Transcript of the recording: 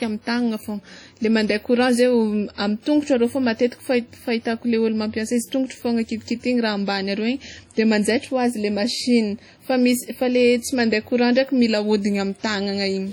amy tagnana fôgna, le mande courant zeo amy tongotro arô fô matetiky fahit- fahitako le ôlo mampiasa izy, tongotro fôgna kitikitihigny raha ambany aroa igny de manjaitry hoazy le machine, fa misy fa le tsy mande courant ndraiky mila ahodigny amy tagnagna igny.